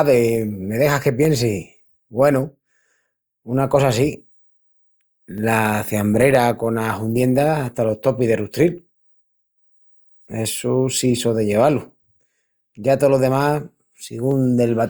Ave, me dexas que piensi.. Güenu, una cosa sí, la ciambrera cona hundienda hata los topis de rustril. Essu sí so de llevá-lu. Ya tolo demás, sigún del